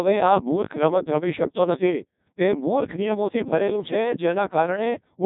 હવે આ મૂર્ખ રમત રમી શકતો નથી. તે મૂર્ખ નિયમોથી ભરેલું છે જેના કારણે